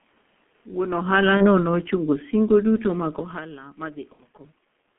Wuon ohalano ochungo singo duto mag ohala madhi oko.